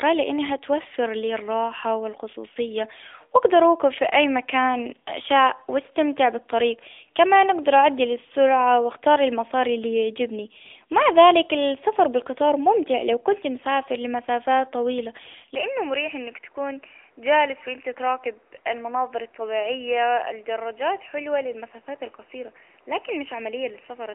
لإنها توفر لي الراحة والخصوصية، وأقدر أوقف في أي مكان وأستمتع بالطريق، كمان أقدر أعدل السرعة وأختار المصاري اللي يعجبني، مع ذلك السفر بالقطار ممتع لو كنت مسافر لمسافات طويلة، لإنه مريح إنك تكون جالس وإنت تراقب المناظر الطبيعية ،الدرجات حلوة للمسافات القصيرة، لكن مش عملية للسفر